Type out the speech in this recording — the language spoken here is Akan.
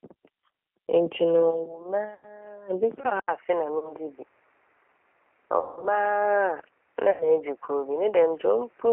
ntsi no ɔwɔ mu aaa, bi wɔ hɔ mpo a afe na minndzii bi, ɔwɔ mu aaa na medzi kor bi. Ne dɛm ntsi opuhenee